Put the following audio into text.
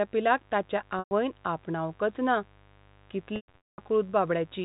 पिलाक ताच्या आवयन आपणावंकच ना. कितली काकूळट बाबड्याची.